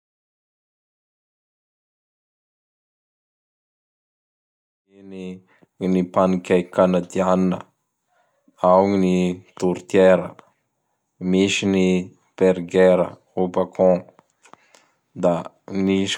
zany: N potine, magnaraky ny Potiny i, ny Pane Cake Canadianina, ao gn ny Dourtire, misy ny Bergère au bakon, da nisy